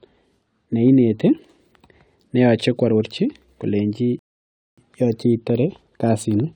neineti neooche kiarorchi kolenji yoche itore kasit ni